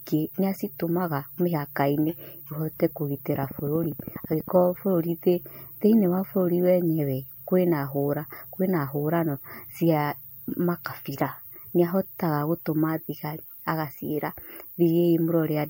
ingĩ, nĩ acitũmaga mĩhaka-inĩ ũhote kũgitĩra bũrũri, angĩkorwo bũrũri, thĩinĩ wa bũrũri wenyewe kwĩna hũra, kwĩna hũrano cia makabira, nĩahotaga gũtũma thigari agaciĩra thiĩi mũrore